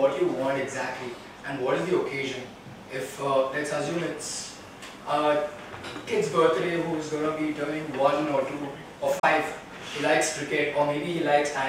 what you want exactly and what is the occasion. If uh, let's assume it's a uh, kid's birthday who's gonna be turning one or two or five, he likes cricket or maybe he likes